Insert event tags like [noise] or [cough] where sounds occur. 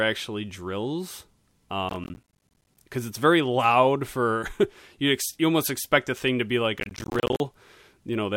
actually drills. Um, because it's very loud for [laughs] you. Ex- you almost expect a thing to be like a drill, you know,